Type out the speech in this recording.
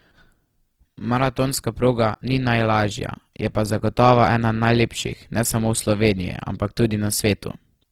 Maratonska proga ni najlažja, je pa zagotovo ena lepših ne samo v Sloveniji, ampak tudi na svetu.